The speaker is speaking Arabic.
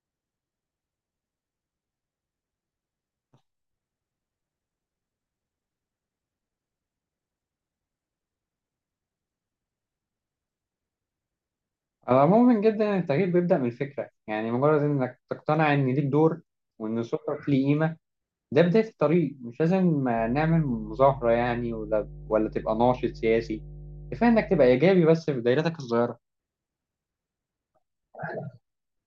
على العموم جدا إن التغيير بيبدأ من الفكرة يعني مجرد إنك تقتنع إن ليك دور وإن صوتك ليه قيمة ده بداية الطريق مش لازم نعمل مظاهرة يعني ولا ولا تبقى ناشط سياسي كفاية إنك تبقى إيجابي بس في دايرتك الصغيرة